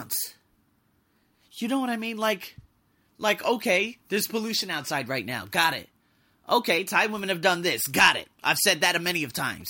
You know what I mean? Like, like, okay, there's pollution outside right now. Got it. Okay, Thai women have done this. Got it. I've said that a many of times.